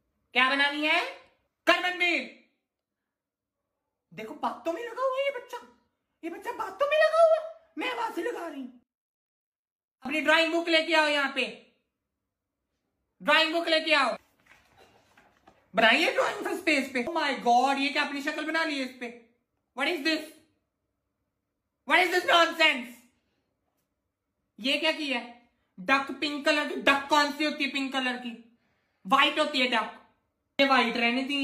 क्या बनानी है कर देखो बातों में लगा हुआ है ये बच्चा ये बच्चा बातों में लगा हुआ मैं वहां से लगा रही हूं अपनी ड्राइंग बुक लेके आओ यहां पे ड्राइंग बुक लेके आओ बनाइए ड्राइंग फर्स्ट पेज पे माय oh गॉड ये क्या अपनी शक्ल बना ली है इस पे what is this what is this nonsense ये क्या किया है डक पिंक कलर की डक कौन सी होती है पिंक कलर की व्हाइट होती है डक ये व्हाइट रहने दी